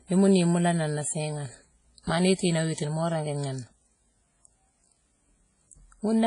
ni mu nii, mu la nhanné siingane. Maa nii itiinama iwiitine, moo ringi nhanné. Ghune